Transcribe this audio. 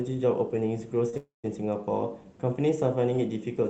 job openings grows in Singapore companies are finding it difficult